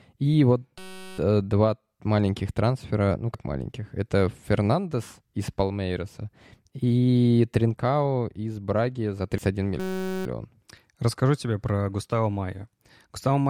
и вот э, два маленьких трансфера, ну как маленьких, это Фернандес из Палмейроса и Тринкау из Браги за 31 миллион. Расскажу тебе про Густаво Майя. Густаво Майя,